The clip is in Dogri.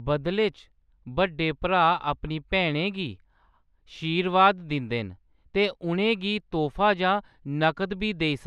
बदले च, बड्डे भ्राऽ अपनी भैनें गी आशीर्वाद दिंदे न ते उʼनें गी तोह्‌‌फा जां नगद बी देई